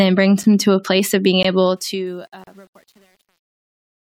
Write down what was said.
then brings them to a place of being able to uh, report to their assignments and,